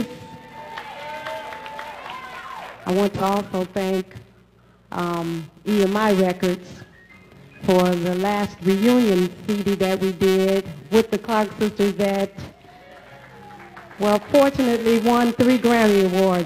I want to also thank um, EMI Records for the last reunion CD that we did with the Clark sisters that, well, fortunately won three Grammy Awards.